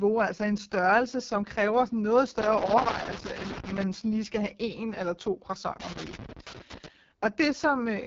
niveau, altså en størrelse, som kræver sådan noget større overvejelse, end man sådan lige skal have en eller to croissanter med hjem. Og det, som, øh,